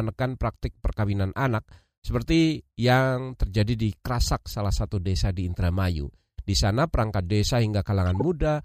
menekan praktik perkawinan anak, seperti yang terjadi di Krasak, salah satu desa di Indramayu. Di sana perangkat desa hingga kalangan muda